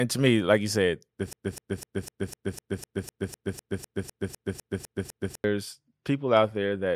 and to me, like you said, the there's people out there that